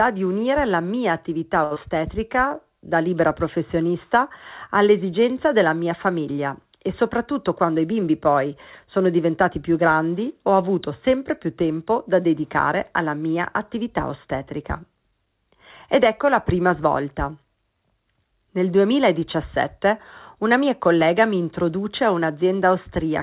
di unire la mia attività ostetrica da libera professionista all'esigenza della mia famiglia e soprattutto quando i bimbi poi sono diventati più grandi ho avuto sempre più tempo da dedicare alla mia attività ostetrica. Ed ecco la prima svolta. Nel 2017 una mia collega mi introduce a un'azienda austriaca